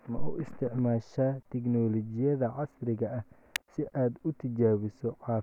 Ma u isticmaashaa tignoolajiyada casriga ah si aad u tijaabiso